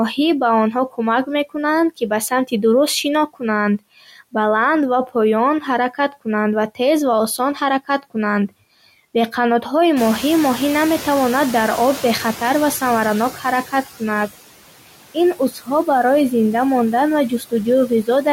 моҳӣ ба онҳо кӯмак мекунанд, ки ба самти дуруст шино кунанд, баланд ва поён ҳаракат кунанд ва тез ва осон ҳаракат кунанд. Бе қанотҳои моҳӣ моҳӣ наметавонад дар об бехатар ва самаранок ҳаракат кунад. Ин узвҳо барои зинда мондан ва ҷустуҷӯи ғизо